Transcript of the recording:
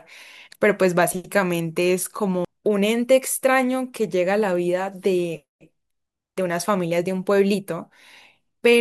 pero pues básicamente es como un ente extraño que llega a la vida de, de unas familias de un pueblito